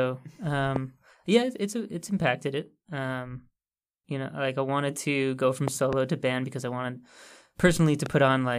um, yeah, it's it's impacted it. Um, you know, like I wanted to go from solo to band because I wanted personally to put on